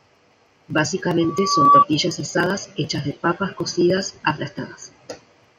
Básicamente son tortillas asadas, hechas de papas cocidas, aplastadas.